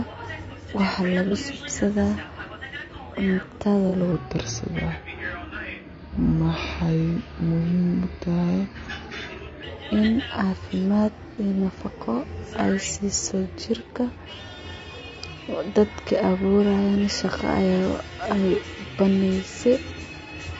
waxa lagu subasadha cuntadha lagudarsadha. Maxay muhiim u tahay in cafimaad iyo nafaqo ay siiso jirka, daadka ay aburayeen shaqo u banayse .